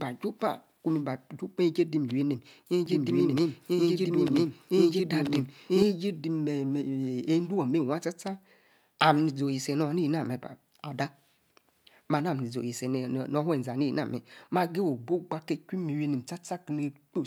bo jupa, ku-nu ba, wejie deyi miwi enemi, ejie dey in-mimem, ejie dey in-mimem, ejie dey ojiem ejie da-adim, ejie dey endo-wamah, mem sta-sta ami-ni-izie oh yiste nor, na enamer da ma haa-na meh, ni-izie, oyiste nor oh-wue-eze, ana emah, ma gayi, ogborgba, ke-e-chu, miwi-emem sta-sta